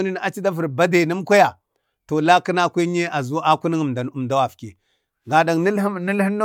achi davari badenan kwaya to lakəna kwenye azu aga əmdau gafki. Gadan nalhənnona